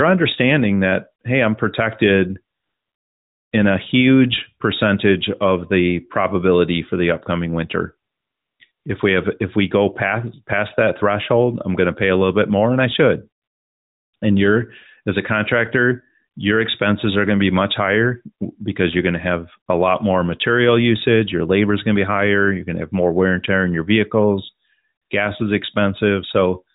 understanding that, hey, I'm protected in a huge percentage of the probability for the upcoming winter. If we have if we go past past that threshold, I'm going to pay a little bit more and I should. And you're as a contractor, your expenses are going to be much higher because you're going to have a lot more material usage, your labor is going to be higher, you're going to have more wear and tear in your vehicles, gas is expensive. So,